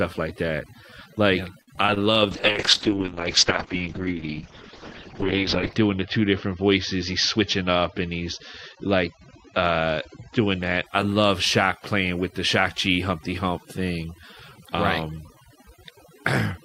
stuff like that. Like yeah. I loved X doing like stop being greedy, where he's like doing the two different voices, he's switching up and he's like uh doing that. I love Shock playing with the Shock G Humpty Hump thing. Um, right.